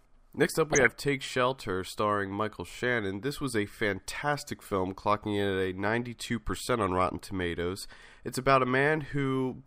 Next up, we have Take Shelter, starring Michael Shannon. This was a fantastic film, clocking in at a 92% on Rotten Tomatoes. It's about a man who